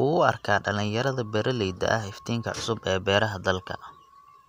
uu u arkaa dhalinyarada beeralayda ah iftiinka cusub ee beeraha dalka.